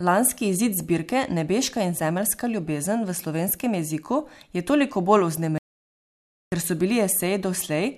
Lanski izid zbirke Nebeška in zemeljska ljubezen v slovenskem jeziku je toliko bolj vznemirljiv, ker so bili eseji doslej